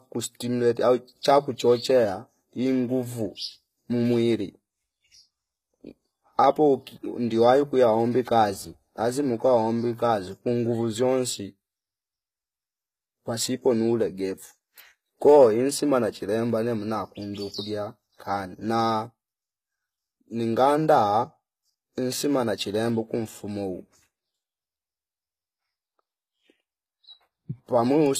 kustimuleti cha kuchochechea inguvu mmwili apo uki ndiwayo kuyaombi kazi azi mukaombi kazi kunguvu zionsi kwasiko nu legevu ko insima na chilemba nemna kundu kulia kani na ninganda insima na chilemba kumfumo uu. Pamuo